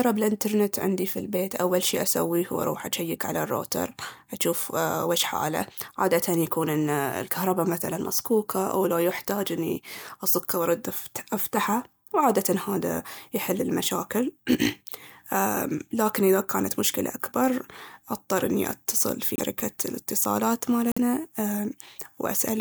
الانترنت عندي في البيت أول شي اسويه هو اروح اجيّك على الروتر وأشوف ويش حاله عادةً يكون ان الكهربا مثلاً مصكوكة، أو لو يحتاج اني اصكه وأرد افتحه وعادةً هاذا يحل المشاكل لكن اذا كانت مشكلة اكبر اضطر اني اتصل في شركة الاتصالات مالتنا وأسألهم